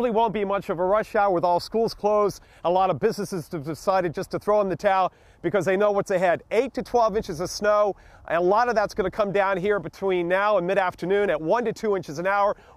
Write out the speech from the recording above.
won't be much of a rush hour with all schools closed. A lot of businesses have decided just to throw in the towel because they know what's ahead. 8 to 12 inches of snow. A lot of that's going to come down here between now and mid-afternoon at 1 to 2 inches an hour.